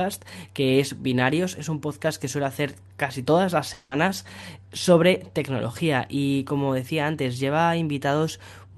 que es Binarios. Es un podcast que suele hacer casi todas las semanas sobre tecnología. Y como decía antes, lleva invitados